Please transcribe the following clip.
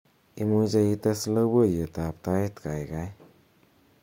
imuche itess loboiyet ab tait gaigai